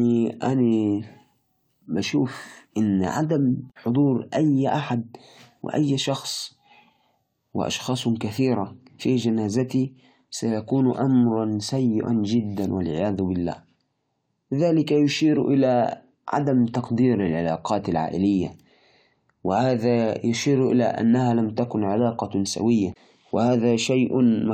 سؤال صعب بس إذا اخترت عدم حضور أحد جنازتي ممكن يكون شعور أسوأ لأن الجنازة تمثل نهاية حياة وعدم حضور الناس يعني فقدان الدعم والتعاطف في لحظة حساسة بينما حفل الزفاف يعتبرمناسبة سعيدة وفي مجال التعويض لاحقاً كل موقف له تأثيره لكن الجنازة تحمل طابعاً أكثر عمقاً من حيث